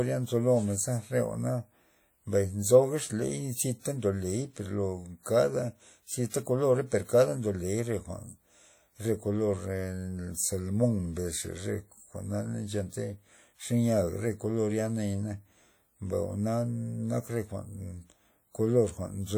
ya nzolomen za re jwa'na mbay nzo zita ndoley lo kada zi ta kolora per kada ndoley re jwa'n re kolor aa salmon mbesxa re kolor na nchenta xe nya re kolor nayana, mbay jwa'na nak re jwa'n kolor jwa'n